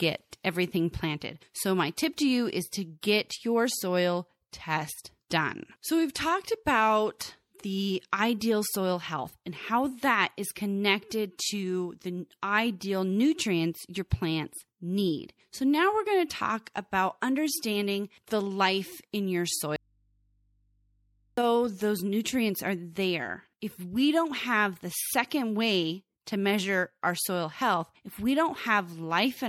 get everything planted. So, my tip to you is to get your soil test done. So, we've talked about the ideal soil health and how that is connected to the ideal nutrients your plants need. So now we're going to talk about understanding the life in your soil. though those nutrients are there, if we don't have the second way to measure our soil health, if we don't have life in